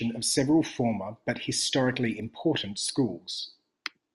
of several former, but historically important schools.